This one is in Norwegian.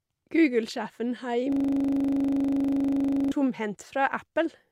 Google-sjefen har tomhendt fra Apple.